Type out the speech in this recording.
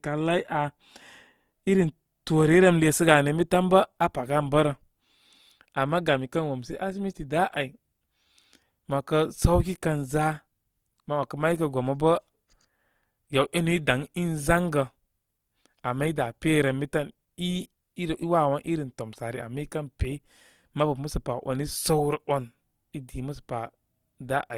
kalai aa. i rim toore i rem lesəgə ani ən bi tan bə' aa paga an bə rə. Ama gam i kən womshe asimiti dabar ay. Mə 'wakə saw ki kəza. Ma 'wakə may kən gomə bəi yaw enu i daŋ in zaŋgə ama i da pey rə ən bi tan. i'i wawan irim tomsə ari. Ama i kən pey mabu musə paw on i səw rəw on. i di musə pa da' a